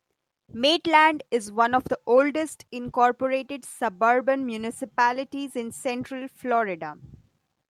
Maitland is one of the oldest incorporated suburban municipalities in central Florida.